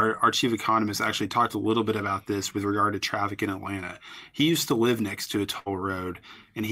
our, our chief economist, actually talked a little bit about this with regard to traffic in Atlanta. He used to live next to a toll road and